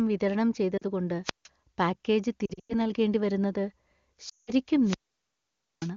വിതരണം ചെയ്തതുകൊണ്ട് പാക്കേജ് തിരികെ നൽകേണ്ടിവരുന്നത് ശരിക്കും